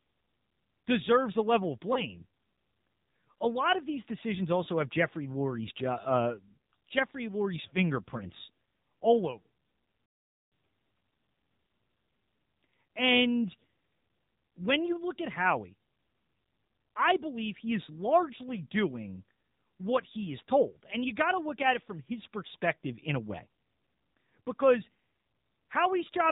deserves a level of blame, a lot of these decisions also have Jeffrey Lurie's uh, Jeffrey Lurie's fingerprints all over. And when you look at Howie, I believe he is largely doing what he is told. And you got to look at it from his perspective in a way. Because Howie's job